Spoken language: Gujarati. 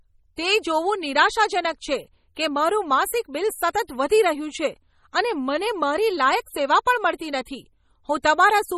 તે જોવું નિરાશાજનક છે કે મારું માસિક બિલ સતત વધી રહ્યું છે અને મને મારી લાયક સેવા પણ મળતી નથી. હું તમારા